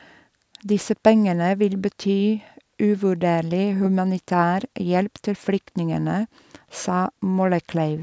Disse pengene vil bety uvurderlig humanitær hjelp til flyktningene, sa Mollekleiv.